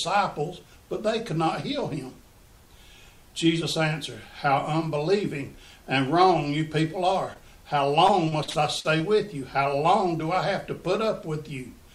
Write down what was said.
disciples, but they could not heal him. Jesus answered, How unbelieving and wrong you people are. How long must I stay with you? How long do I have to put up with you?